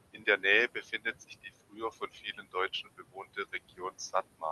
In der Nähe befindet sich die früher von vielen Deutschen bewohnte Region Sathmar.